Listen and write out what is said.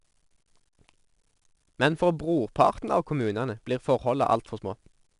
Men for brorparten av kommunane blir forholda altfor små.